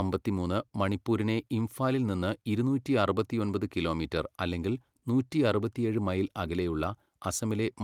അമ്പത്തിമൂന്ന് മണിപ്പൂരിനെ ഇംഫാലിൽ നിന്ന് ഇരുന്നൂറ്റി അറുപത്തിയൊമ്പത് കിലോമീറ്റർ അല്ലെങ്കിൽ നൂറ്റിയറുപത്തിയേഴ് മൈൽ അകലെയുള്ള അസമിലെ